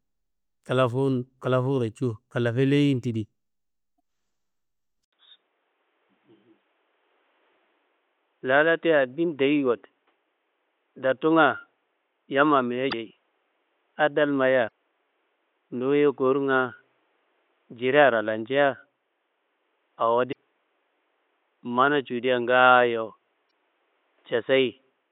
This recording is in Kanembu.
kla fuwuro cu klafe layin tidi. Lala ti halfin dayi wotte? Datunga yamma meyo mayiyei adal maya duwuye kornga jirearo lanja, awodi mana cuwudia ngaayo caseyi,